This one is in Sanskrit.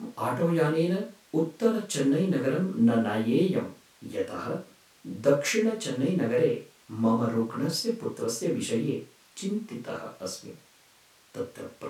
आटोयानेन उत्तरचेन्नैनगरं न नयेयं यतः दक्षिणचेन्नैनगरे मम रुग्णस्य पुत्रस्य विषये चिन्तितः अस्मि, तत्र